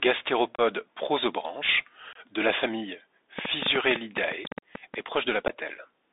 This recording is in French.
gastéropode prosobranche, de la famille Fissurellidae est proche de la patelle.